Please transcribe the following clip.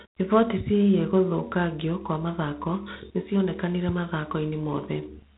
Riboti ciĩgiĩ gũthũkangio kwa mathako nĩ cionekanire mathako-inĩ mothe.